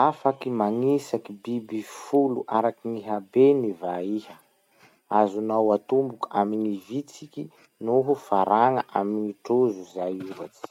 Afaky magnisaky biby folo araky gny habeny va iha? Azonao atomboky amin'ny vitsiky noho farana amin'ny trozo zay ohatsy.